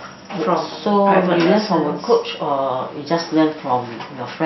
so you learn from a coach or you just learn from your